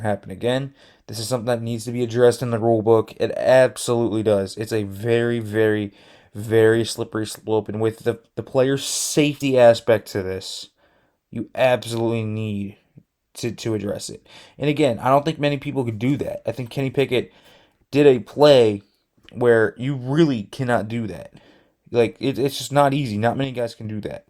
happen again. This is something that needs to be addressed in the rule book. It absolutely does. It's a very, very, very slippery slope. And with the, the player safety aspect to this, you absolutely need to, to address it. And again, I don't think many people could do that. I think Kenny Pickett did a play where you really cannot do that. Like it, it's just not easy. Not many guys can do that.